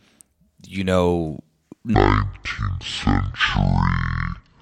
you know 19th century